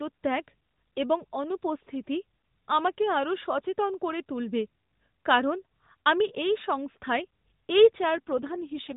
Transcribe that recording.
পদত্যাগ এবং অনুপস্থিতি আমাকে আরও সচেতন করে তুলবে কারণ আমি এই সংস্থায় এইচআর প্রধান হিসাবে